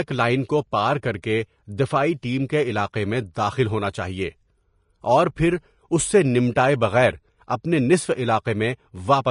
line کو پار کر کے دفاعی ٹیم کے علاقے میں داخل ہونا چاہیے، اور پھر اس سے نمٹائے بغیر اپنے نصف علاقے میں واپس